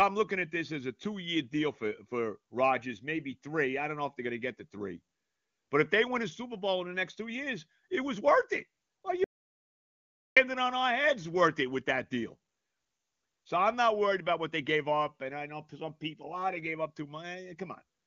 I'm looking at this as a two-year deal for for Rodgers, maybe three. I don't know if they're going to get to three, but if they win a Super Bowl in the next two years, it was worth it. Well, you standing on our heads, worth it with that deal. So I'm not worried about what they gave up, and I know some people, ah, oh, they gave up too much. Eh, come on,